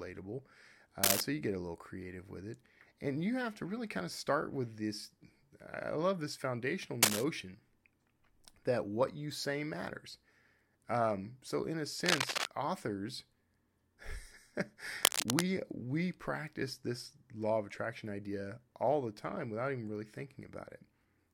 relatable. Uh, so you get a little creative with it. And you have to really kind of start with this. I love this foundational notion that what you say matters. Um, so, in a sense, authors. we we practice this law of attraction idea all the time without even really thinking about it.